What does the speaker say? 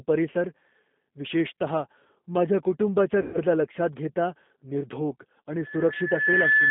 परिसर, विशेषतः माझ्या कुटुंबाच्या गरजा लक्षात घेता, निर्धोक आणि सुरक्षित असेल अशी